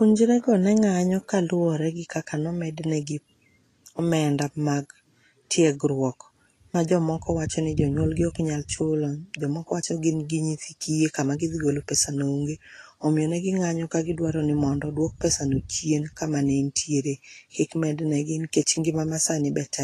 Jopuonjrego ne ng'anyo kaluore gi kaka no mednegi omenda mar tiegruok .Ma jomoko wacho ni jonyuolgi ok nyal chulo, jomoko wacho ni gin gin nyithi kiye kama gi dhi gole pesano onge omiyo ne gi ng'anyo ka gidwaroni mondo oduok pesano chien kama ne entiere kik mednegi nikech ngima masani be